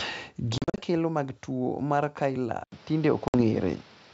gimakelo mag tuo mar Kyrle tinde ok ong'ere